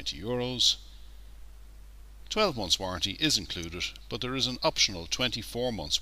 euros. 12 months warranty is included, but there is an optional 24 months